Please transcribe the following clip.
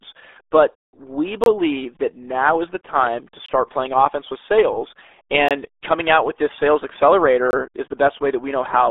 But we believe that now is the time to start playing offense with sales, and coming out with this sales accelerator is the best way that we know how